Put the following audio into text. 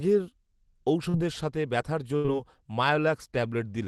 আগেরঔষধের সাথে ব্যাথার জন্য মায়োলাক্স ট্যাবলেট দিলেন